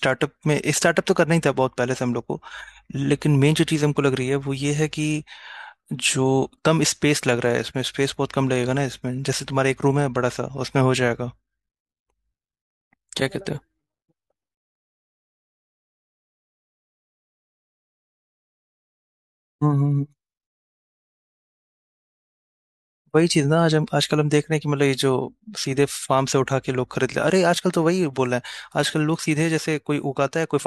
startup में startup तो करना ही था बहुत पहले से हम लोग को लेकिन मेन जो चीज़ हमको लग रही है वो ये है कि जो कम स्पेस लग रहा है इसमें स्पेस बहुत कम लगेगा ना इसमें जैसे तुम्हारा एक रूम है बड़ा सा उसमें हो जाएगा क्या कहते हो हम्म हम्म, वही चीज़ ना आज हम आजकल हम देख रहे हैं कि मतलब ये जो सीधे फार्म से उठा के लोग खरीद ले अरे आजकल तो वही बोल रहे हैं आजकल लोग सीधे जैसे कोई उगाता है कोई